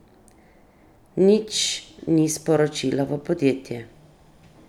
Nič ni sporočila v podjetje.